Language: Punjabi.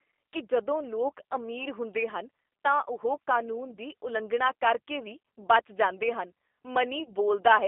ਕੀ ਜਦੋਂ ਲੋਕ ਅਮੀਰ ਹੁੰਦੇ ਹਨ ਤਾਂ ਉਹ ਕਾਨੂੰਨ ਦੀ ਉਲੰਘਣਾ ਕਰਕੇ ਵੀ ਬਚ ਜਾਂਦੇ ਹਨ ਮਨੀ ਬੋਲਦਾ ਹੈ!